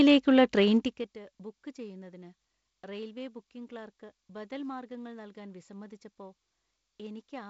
ഡൽഹിയിലേക്കുള്ള train ticket book ചെയ്യുന്നതിന് railway booking clerk ബദൽ മാർഗ്ഗങ്ങൾ നൽകാൻ വിസമ്മതിച്ചപ്പോ എനിക്ക് ആ